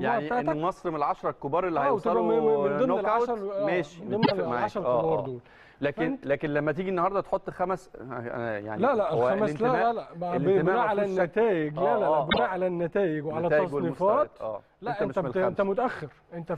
يعني بتاعتك يعني مصر من العشره الكبار اللي آه هيوصلوا من ضمن ال10 آه ماشي متفق معاك اه, آه. دول لكن لكن لما تيجي النهارده تحط خمس آه، يعني لا لا الخمس لا لا لا بناء على النتائج لا لا بناء على النتائج وعلى التصنيفات لا انت انت, انت متاخر انت